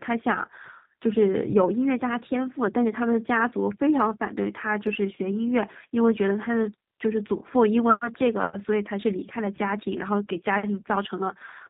他想就是有音乐家天赋，但是他们的家族非常反对他就是学音乐，因为觉得他的就是祖父因为这个所以才是离开了家庭，然后给家庭造成了